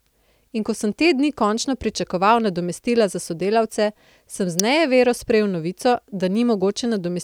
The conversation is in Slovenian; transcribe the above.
In ko sem te dni končno pričakoval nadomestila za sodelavce, sem z nejevero sprejel novico, da ni mogoče